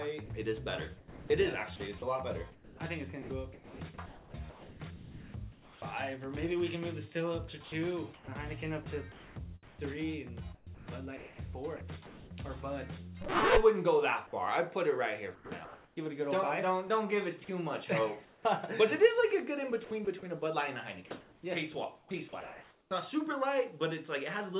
Light. It is better. It is actually. It's a lot better. I think it's gonna go up to at least five, or maybe we can move the still up to two and the Heineken up to three, and Bud Light takes fourth. Or Bud. I wouldn't go that far. I'd put it right here now. Give it a good old don't, five. Don't don't give it too much hope. but it is like a good in between between a Bud Light and a Heineken. Yeah. Taste taste wise. It's not super light, but it's like it has a